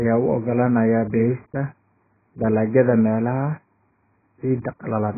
ayaa u oggolaanaya beerista dalagyada meelaha ciidda qallalan.